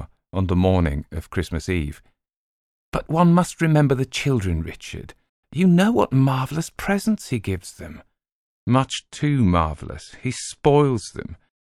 on the morning of Christmas Eve. But one must remember the children, Richard. You know what marvellous presents he gives them. Much too marvellous. He spoils them.